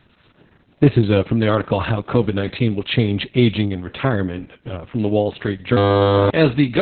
This is uh, from the article How COVID 19 Will Change Aging and Retirement uh, from the Wall Street Journal. As the